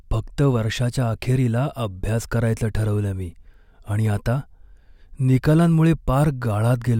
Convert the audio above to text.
फक्त वर्षाच्या अखेरीला अभ्यास करायचं ठरवलं मी आणि आता निकालांमुळे पार गाळात